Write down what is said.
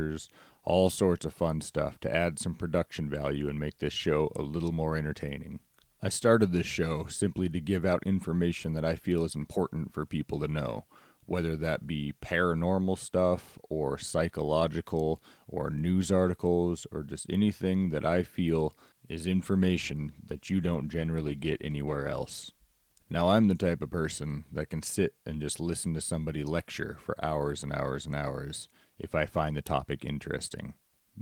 all sorts of fun stuff to add some production value and make this show a little more entertaining. I started this show simply to give out information that I feel is important for people to know, whether that be paranormal stuff or psychological or news articles or just anything that I feel is information that you don't generally get anywhere else. Now, I'm the type of person that can sit and just listen to somebody lecture for hours and hours and hours if I find the topic interesting.